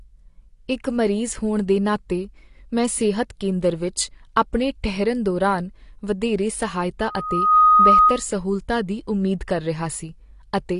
ਇੱਕ ਮਰੀਜ਼ ਹੋਣ ਦੇ ਨਾਤੇ, ਮੈਂ ਸਿਹਤ ਕੇਂਦਰ ਵਿੱਚ ਆਪਣੇ ਠਹਿਰਨ ਦੌਰਾਨ ਵਧੇਰੇ ਸਹਾਇਤਾ ਅਤੇ ਬਿਹਤਰ ਸਹੂਲਤਾਂ ਦੀ ਉਮੀਦ ਕਰ ਰਿਹਾ ਸੀ, ਅਤੇ